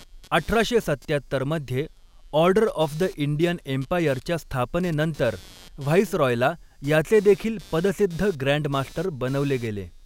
अठराशे सत्त्यात्तर मध्ये ऑर्डर ऑफ द इंडियन एम्पायरच्या स्थापनेनंतर व्हाईसरॉयला याचे देखील पदसिद्ध ग्रँड मास्टर बनवले गेले.